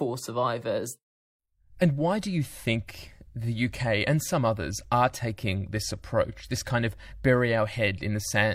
for survivors. And why do you think the UK and some others are taking this approach, this kind of bury our head in the sand